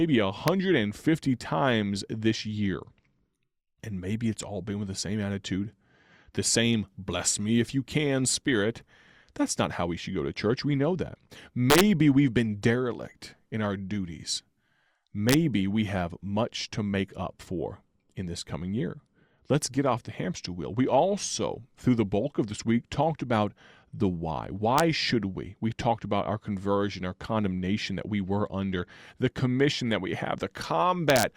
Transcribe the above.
maybe 150 times this year. And maybe it's all been with the same attitude, the same bless me if you can spirit. That's not how we should go to church. We know that. Maybe we've been derelict in our duties. Maybe we have much to make up for in this coming year. Let's get off the hamster wheel. We also, through the bulk of this week, talked about the why. Why should we? We talked about our conversion, our condemnation that we were under, the commission that we have, the combat